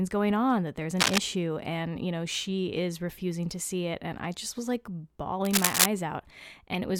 going on, that there's an issue, and you know, she is refusing to see it. And I just was like bawling my eyes out. And it was